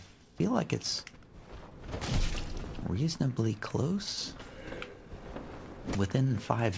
feel like it's reasonably close. Within five